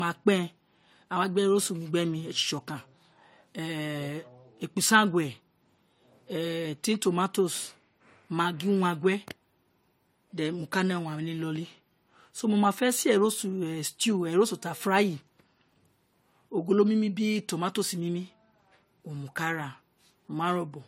ma kpen ewo gbe eroso gba mu gbe mi esiso okan ekpo-isa ngue, tin tomatoes, maggi, uwangue, then mo ka ne urun ni inoli, so mo ma fe se eroso we, stao we, eroso ti a fry ogolo minu bri tomatoes minu owun mo ka ra, mo ma re obon